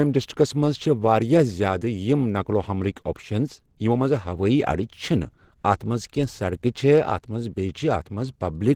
districts منٛز چھِ واریاہ زیٛادٕ یِم نقل و حملٕکۍ آپشنز یِمو منٛز ہوٲیی اڈٕ چھ نہٕ اَتھ منٛز کٮ۪نٛہہ، سڑکہٕ چھےٚ اَتھ منٛز بیٚیہِ چھِ اَتھ منٛز پبلک